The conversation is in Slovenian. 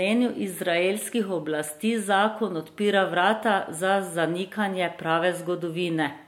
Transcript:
mnenju izraelskih oblasti zakon odpira vrata za zanikanje prave zgodovine.